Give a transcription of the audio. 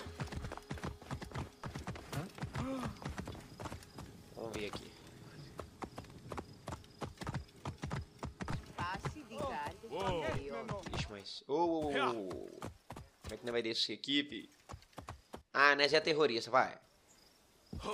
Vamos ver aqui. Passe de oh. galho. Oh. mas... Oh, oh, oh. Como é que não vai descer aqui, pi? Ah, nós né, é terrorista, vai.